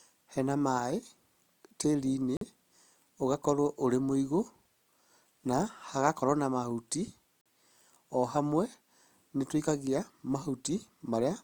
hena maaĩ tĩĩri-inĩ ũgakorwo ũrĩ mũigũ na hagakorwo na mahuti, o hamwe nĩtũikagia mahuti marĩa